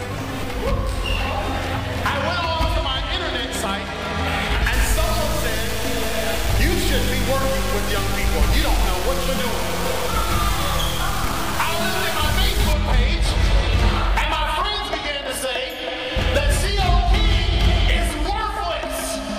went on to my internet site and someone said, you shouldn't be working with young people. You don't know what you're doing.